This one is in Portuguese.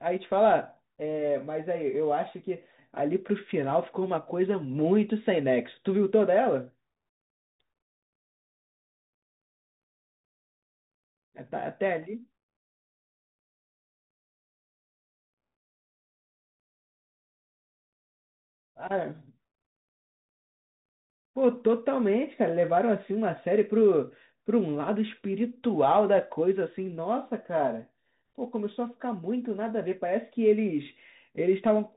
aí te falar, é, mas aí, eu acho que ali pro final ficou uma coisa muito sem nexo. Tu viu toda ela? É, Tá- Até ali? Ah, é. Pô, totalmente, cara. Levaram assim uma série pro, pro um lado espiritual da coisa, assim. Nossa, cara. Pô, começou a ficar muito nada a ver. Parece que eles eles estavam